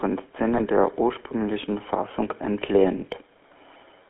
Szene der ursprünglichen Fassung entlehnt.